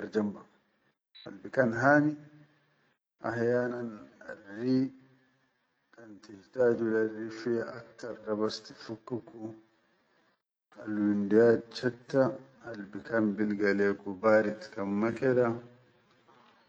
jamba, albikan hami ahyanan arri tihtaj lerri fiya aktar dibas tifakkukul windo chatta albikan bilga leku barid kan ma keda